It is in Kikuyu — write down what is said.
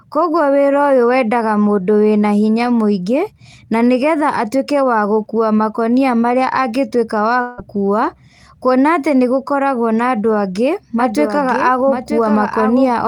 koguo wĩra ũyũ wendaga mũndũ wĩna hinya mũingĩ, na nĩgetha atuĩke wa gũkua makonia marĩa angĩtuĩka wa gũkua, kuona atĩ nĩgũkoragwo na andũ angĩ, matuĩkaga a gũkua makonia ona